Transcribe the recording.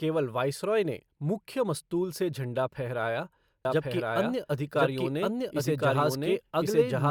केवल वाइसरॉय ने मुख्य मस्तूल से झंडा फहराया, जबकि अन्य अधिकारियों ने इसे जहाज़ के अगले